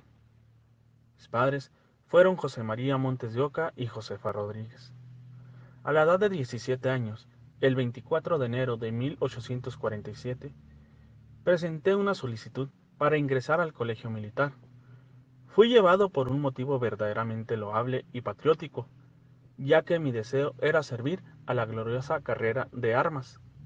Mis padres fueron José María Montes de Oca y Josefa Rodríguez. A la edad de 17 años, el 24 de enero de 1847 presenté una solicitud para ingresar al colegio militar. Fui llevado por un motivo verdaderamente loable y patriótico, ya que mi deseo era servir a la gloriosa carrera de armas.